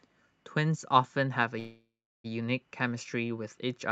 twins often have A unique chemistry with each